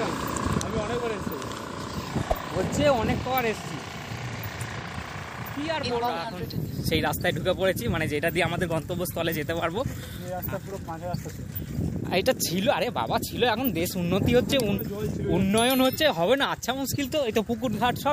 আমি অনেকবার এসেছি হচ্ছে অনেক কবার এসেছি কি আর বলবো সেই রাস্তায় ঢুকে পড়েছি মানে যেটা দিয়ে আমাদের গন্তব্যস্থলে যেতে পারবো এটা ছিল আরে বাবা ছিল এখন দেশ উন্নতি হচ্ছে উন্নয়ন হচ্ছে হবে না আচ্ছা মুশকিল তো এই তো পুকুর ঘাট